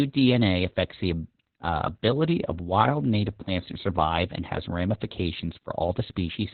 DNA affects the uh, ability of wild native plants to survive and has ramifications for all the species